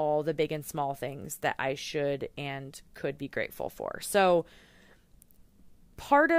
all the big and small things that I should and could be grateful for. So, part